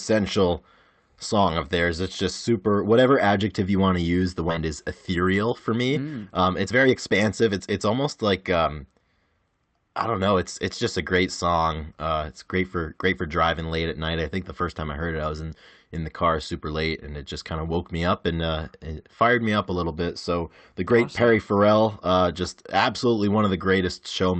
quintessential song of theirs. It's just super, whatever adjective you want to use, the one mind is ethereal for me. Mm. Um, it's very expansive. It's, it's almost like, um, I don't know. It's it's just a great song. Uh, it's great for great for driving late at night. I think the first time I heard it, I was in, in the car super late, and it just kind of woke me up and uh, it fired me up a little bit. So the great awesome. Perry Farrell, uh, just absolutely one of the greatest showmen,